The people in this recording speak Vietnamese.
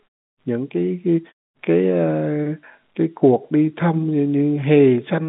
những cái cái cái, ờ, cái cuộc đi thăm như, như hè xanh